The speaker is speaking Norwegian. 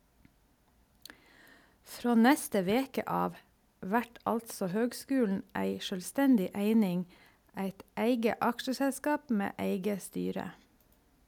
Frå neste veke av vert altså høgskulen ei sjølvstendig eining, eit eige aksjeselskap med eige styre.